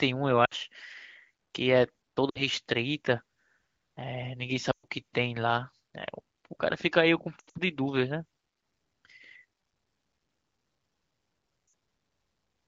eu acho, que é toda restrita, é, ninguém sabe que tem lá. né? o, o cara fica aí com um pouco de dúvidas, né?